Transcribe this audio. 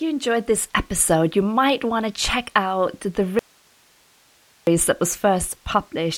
you enjoyed this episode, you might want to check out the written series that was first published